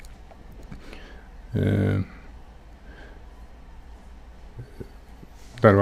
Der